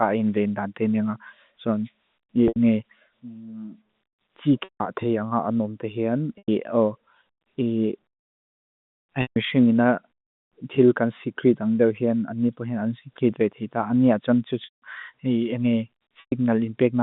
íi nen dan tíni. Íi engi tíká téi ánghá án óm téi ian. Íi áhí machine ina tilkan sikrit ang dau ian. Án nipo ian án sikrit vei títa. Áni atsám tsútsú íi engi signal inbeak nga